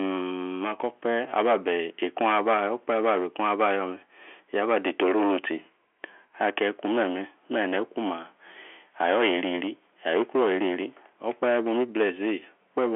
kpemmm ako̱ okpahe aba be ekong abayo, okpahe̱ aba bekong aba yome̱. Ya deta ore nutsi. Akeyi ikume̱me̱, me̱ niyikwoma ayo̱ yiriri, ayukwo̱ yiriri. Okpahe bomi bless eyi, okpahe